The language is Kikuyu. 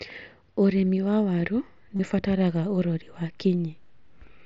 ũrĩmi wa waru nĩũbataraga ũrori wa kinyi